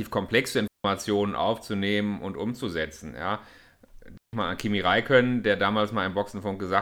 komplexe Informationen aufzunehmen und umzusetzen. Ja. Denk mal an Kimi Raikön, der damals mal im Boxenfunk gesagt